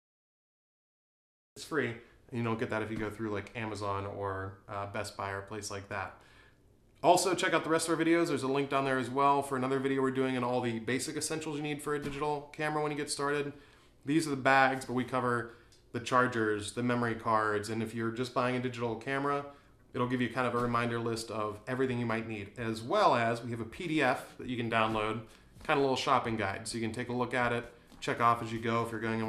it's free. And you don't get that if you go through like Amazon or uh, Best Buy or a place like that. Also, check out the rest of our videos. There's a link down there as well for another video we're doing on all the basic essentials you need for a digital camera when you get started. These are the bags, but we cover the chargers, the memory cards, and if you're just buying a digital camera, It'll give you kind of a reminder list of everything you might need, as well as we have a PDF that you can download, kind of a little shopping guide. So you can take a look at it, check off as you go. If you're going in